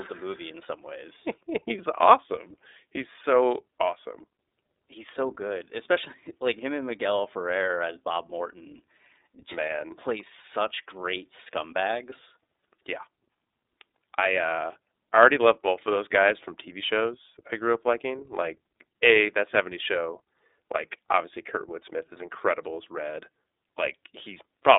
the movie in some ways. he's awesome. He's so awesome. He's so good, especially like him and Miguel Ferrer as Bob Morton. Just Man. play such great scumbags. Yeah, I uh, I already love both of those guys from TV shows I grew up liking. Like a that '70s show, like obviously Kurtwood Smith is incredible as Red. Like he's probably